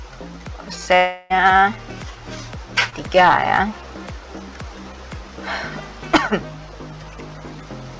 resepnya tiga ya.